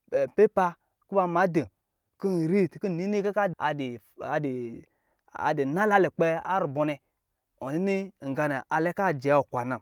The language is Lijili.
pipa kɔ ba ma din kɔ nnini aqa ka dɔ nala lukpɛ rubɔ ne nqanɛ alɛ kɔɔ ɔɔɔ kwanan